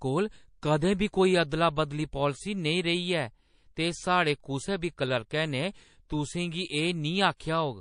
कोल कदें बी कोई अदला-बदली पालसी नेईं रेही ऐ ते साढ़े कुसै बी क्लर्कै ने तुसें गी एह् निं आखेआ होग